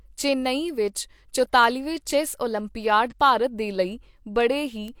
ਚੇਨਈ ਵਿੱਚ ਚੁਤਾਲ਼ੀਵੇਂ chess olympiad Bharat ਦੇ ਲਈ ਬੜੇ ਹੀ